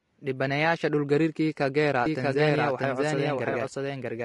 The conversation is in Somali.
Dhibbanayaasha dhulgariirkii Kagera, Tanzania, waxay codsadeen gargaar